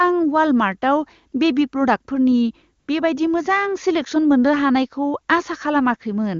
आं वालमार्टआव बेबी प्रडाक्टफोरनि बे बायदि मोजां सिलेक्सन मोन्नो हानायखौ आसा खालामाखैमोन।